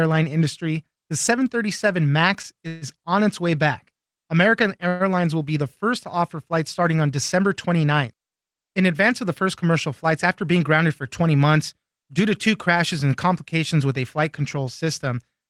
airline industry the 737 MAX is on its way back. American Airlines will be the first to offer flights starting on December 29th. In advance of the first commercial flights, after being grounded for 20 months due to two crashes and complications with a flight control system,